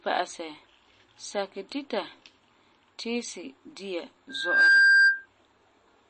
pa'asɛ, sakɛ dita tiisi dia zɔ'ɔra.